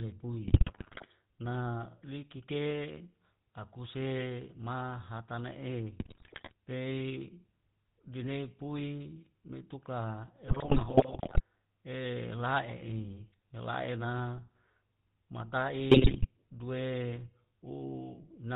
pui na liki ke akuse mahatana e'he pei dinei pui me tuka elo maho e la'e i la'e na mata'i duwe u